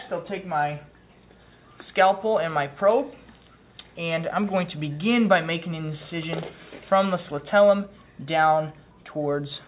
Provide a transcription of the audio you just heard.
I'll take my scalpel and my probe and I'm going to begin by making an incision from the clitellum down towards